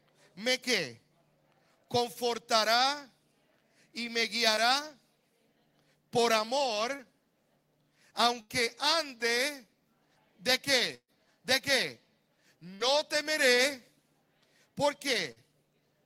me que confortará y me guiará por amor, aunque ande de qué, de qué, no temeré, porque